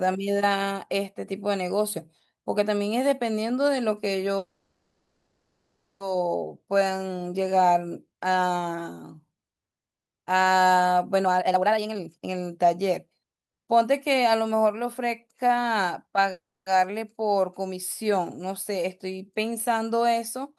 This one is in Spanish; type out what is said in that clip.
me da este tipo de negocio. Porque también es dependiendo de lo que ellos puedan llegar a, a bueno, a elaborar ahí en el, en el taller. Ponte que a lo mejor le ofrezca pagarle por comisión. No sé, estoy pensando eso.